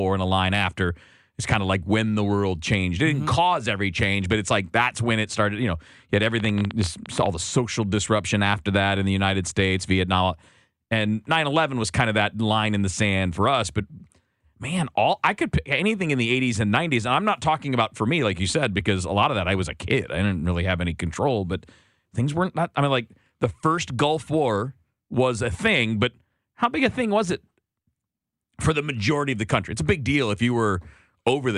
and a line after. It's kind of like when the world changed. It didn't mm-hmm. cause every change, but it's like that's when it started. You know, you had everything, all the social disruption after that in the United States, Vietnam. And 9 11 was kind of that line in the sand for us. But man, all I could pick anything in the 80s and 90s. And I'm not talking about for me, like you said, because a lot of that I was a kid. I didn't really have any control, but things weren't not, I mean, like the first Gulf War was a thing, but how big a thing was it for the majority of the country? It's a big deal if you were over